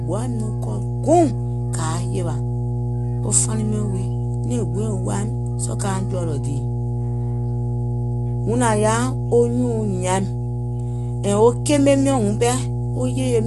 gboàìm nɔŋ kɔɔ guùŋ kàa yèwè. Wo faniŋ miɔ̀ŋ wii, nɛ̀ŋ gbiŋ wò woàìm sɔɔ̀ kauŋ jɔ̀ɔ̀lɔ̀ dìì. Wuŋ nàŋ yaà wo nyuùŋ nìaim, yèè wo keeme miɔ̀ŋ wuŋ pɛɛ, wo yèye